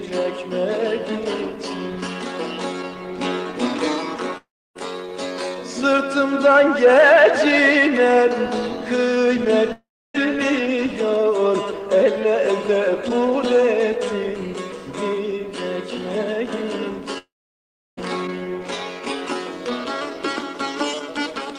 Yoldan geçinen kıymet bilmez